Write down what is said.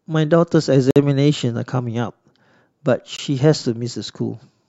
my daughter's examinations are coming up but she has to miss school